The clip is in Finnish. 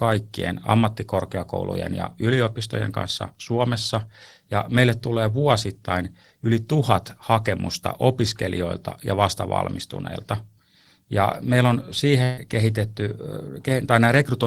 kaikkien ammattikorkeakoulujen ja yliopistojen kanssa Suomessa. Ja meille tulee vuosittain yli tuhat hakemusta opiskelijoilta ja vastavalmistuneilta. Ja meillä on siihen kehitetty, tai nämä